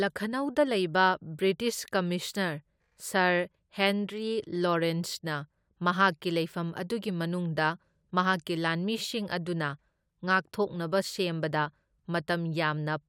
ꯂꯈꯅꯧꯗ ꯂꯩꯕ British commissioner sir Henry ꯂꯣꯔꯦꯟꯁꯅ ꯃꯍꯥꯛꯀꯤ ꯂꯩꯐꯝ ꯑꯗꯨꯒꯤ ꯃꯅꯨꯡꯗ ꯃꯍꯥꯛꯀꯤ ꯂꯥꯟꯃꯤꯁꯤꯡ ꯑꯗꯨꯅ ꯉꯥꯛꯊꯣꯛꯅꯕ ꯁꯦꯝꯕꯗ ꯃꯇꯝ ꯌꯥꯝꯅ